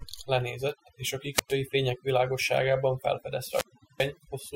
Lenézett, és a kikötői fények világosságában felfedezte hosszú